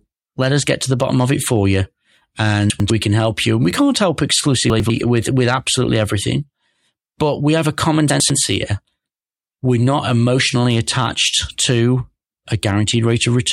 Let us get to the bottom of it for you and we can help you. And we can't help exclusively with, with absolutely everything, but we have a common sense here. We're not emotionally attached to a guaranteed rate of